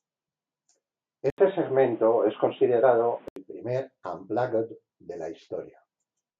Este segmento es considerado el primer unplugged de la historia.